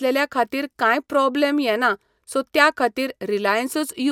आसलेल्या खातीर कांय प्रोब्लम येना सो त्या खातीर रिलायंसूच यूज